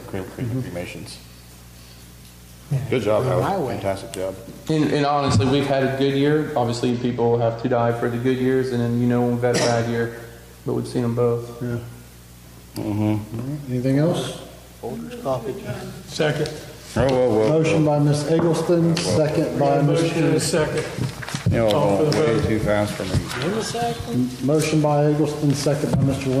cre- cre- mm-hmm. cremations. Good job, On Howard. Fantastic job. And, and honestly, we've had a good year. Obviously, people have to die for the good years, and then you know we've had a bad year, but we've seen them both. Yeah. Mm-hmm. Anything else? Second. Oh, whoa, whoa, Motion whoa. by Ms. Eggleston, second by Motion Mr., second. going way too fast for me. motion by Eggleston, second by Mr.